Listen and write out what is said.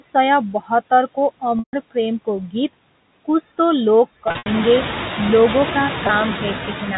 सय बहत्तरको अमर प्रेमको गीत कुछ तो लोग कहेंगे लोगों का काम है कहना